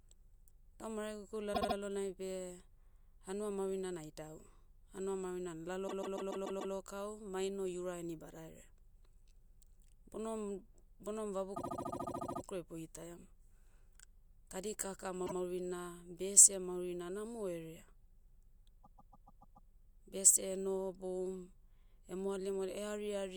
Lau maragigu lalonai beh, hanua maurina na idau. Hanua maurinan lalokau, maino iuraheni badaherea. Bonohom- bonohom vabukori'a boitaiam. Tadikaka maurina, bese maurina namoherea. Bese nohoboum, moale moale hariharim,